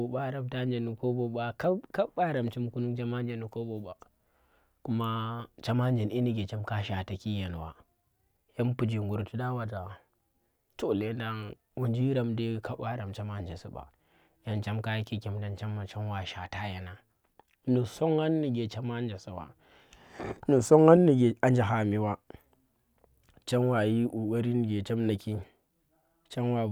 ba rapta anje ndi kobo ba kap kap barem chem kunung chema njee ndi kobo ɓa kuma chema anje ndi dyenike chem ka shwata ki dyem ba yana pijir ngur tu da ba za to llendang won jirem dai, kap barem wunji chema nje su ba yang chem ka yi kikim ndang chem nga chem ma shmata yen nang. Ndi son ngan ndi ke chema nje si ba aah ndi song ngan ndi ke anje hami wa chem wa yi kokari ndi ke chem ngaki chem wa